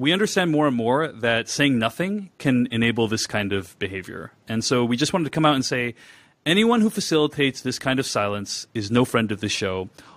We understand more and more that saying nothing can enable this kind of behavior. And so we just wanted to come out and say anyone who facilitates this kind of silence is no friend of this show